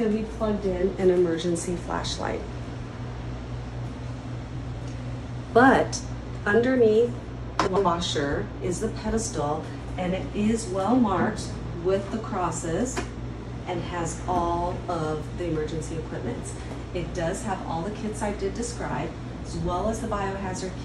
going to be plugged in an emergency flashlight. But underneath the washer is the pedestal and it is well marked with the crosses and has all of the emergency equipment. It does have all the kits I did describe, as well as the biohazard